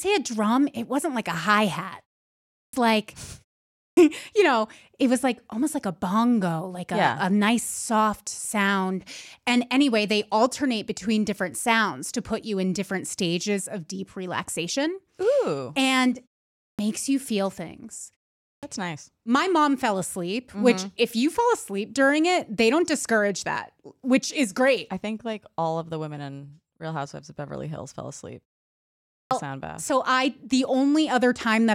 say a drum, it wasn't like a hi hat. like, you know, it was like almost like a bongo, like a, yeah. a, nice soft sound. And anyway, they alternate between different sounds to put you in different stages of deep relaxation. Ooh. And makes you feel things. That's nice. My mom fell asleep, mm-hmm. which if you fall asleep during it, they don't discourage that, which is great. I think like all of the women in Real Housewives of Beverly Hills fell asleep during the sound bath? So I the only other time that